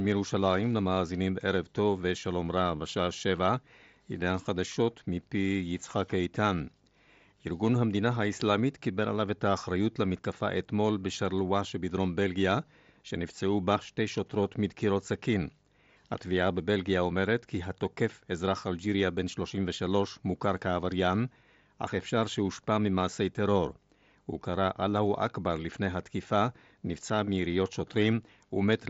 מירושלים, למאזינים ערב טוב ושלום רב, בשעה שבע, עידן חדשות מפי יצחק איתן. ארגון המדינה האסלאמית קיבל עליו את האחריות למתקפה אתמול בשרלואה שבדרום בלגיה, שנפצעו בה שתי שוטרות מדקירות סכין. התביעה בבלגיה אומרת כי התוקף, אזרח אלג'יריה בן 33, מוכר כעבריין, אך אפשר שהושפע ממעשי טרור. הוא קרא אללהו אכבר לפני התקיפה, נפצע מיריות שוטרים ומת